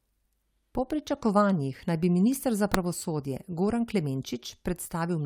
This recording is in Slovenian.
Po pričakovanjih naj bi minister za pravosodje Goran Klemenčič predstavil